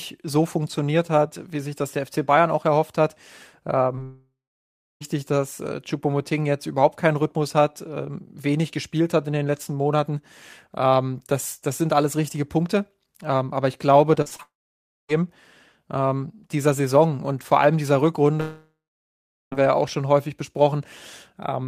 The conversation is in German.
so funktioniert hat, wie sich das der FC Bayern auch erhofft hat. Ähm, richtig, dass äh, Chupomoting jetzt überhaupt keinen Rhythmus hat, ähm, wenig gespielt hat in den letzten Monaten. Ähm, das, das sind alles richtige Punkte. Ähm, aber ich glaube, das ähm, dieser Saison und vor allem dieser Rückrunde, wir ja auch schon häufig besprochen, ähm,